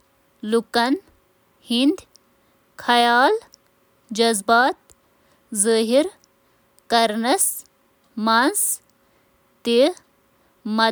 کم کرُن،